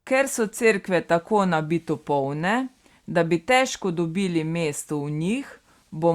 Ker so cerkve tako nabito polne, da bi težko dobili mesto v njih,